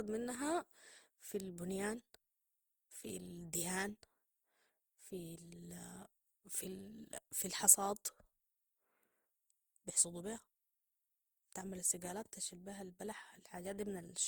منها في البنيان في الدهان في في الحصاد بيحصدو بيها تعمل السقالات تشيل بيها البلح والحاجات دي من الشجره